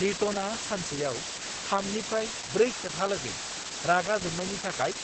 ब्रिटनआ सानसेयाव 3 निफ्राय 4 खेबहालागै रागा जोंनायनि थाखाय